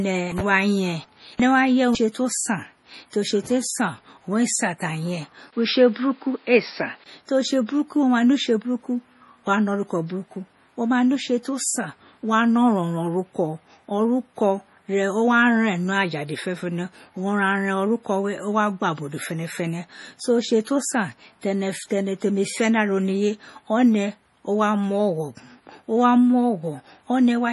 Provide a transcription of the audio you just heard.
wa yen ene wa yan utse to san utse to san owun re san ta yen, utse biniku ee san to tse burukun wo ma ne utse burukun, wo wu ne oniko burukun, wo ma nutse to san wo wa ne oronron oruko oronron oruko owa ren ni aja dede fenefene uranran oruko re o wa gba ubo dede fene fene so utse to san tene temi fe ni ara oniye o ne o wa mu ogho ogho, o wa mu ogho one wa